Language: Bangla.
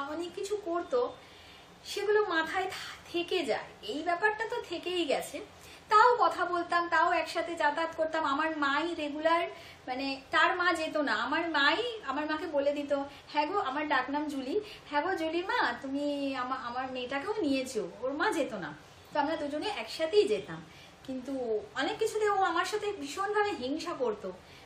অনেক কিছু করতো সেগুলো মাথায় থেকে যায় এই ব্যাপারটা তো থেকেই গেছে তাও কথা বলতাম তাও একসাথে যাতায়াত করতাম আমার মাই রেগুলার মানে তার মা যেত না আমার মাই আমার মাকে বলে দিত হ্যাঁ গো আমার ডাকনাম জুলি হ্যাঁ গো জুলি মা তুমি আমার আমার মেয়েটাকেও নিয়েছো ওর মা যেত না তো আমরা দুজনে একসাথেই যেতাম কিন্তু অনেক কিছুতে ও আমার সাথে ভীষণভাবে হিংসা করতো